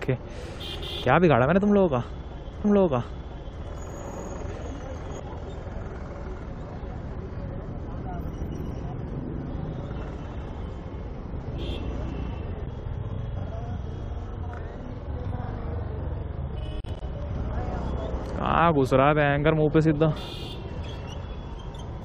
आँखें क्या बिगाड़ा मैंने तुम लोगों का घुस रहा है एंकर मुंह पे सीधा